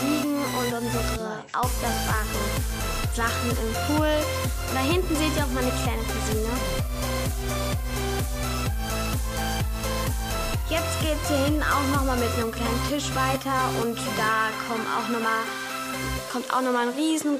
unten im Pool. Und da hinten seht ihr auch meine kleine Cousine. Jetzt geht es hier hinten auch nochmal mit einem kleinen Tisch weiter und da kommt auch nochmal ein